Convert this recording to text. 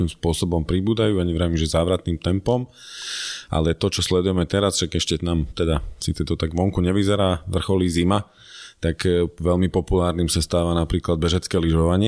spôsobom pribúdajú, ani vravím, že závratným tempom, ale to, čo sledujeme teraz, však ešte nám teda, si to tak vonku nevyzerá, vrcholí zima, tak e, veľmi populárnym sa stáva napríklad bežecké lyžovanie.